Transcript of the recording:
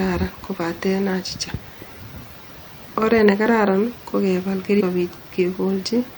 kararan kobaten achicha, oret ne kararan ko kebal asikobit kegolji